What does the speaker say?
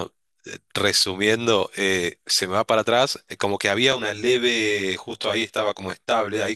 eh, resumiendo, eh, se me va para atrás, eh, como que había una leve, justo ahí estaba como estable, ahí